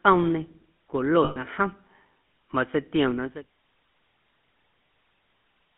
colo na jom matseitioom na nntseicomꞌm ljoꞌ na yati na nntsꞌaa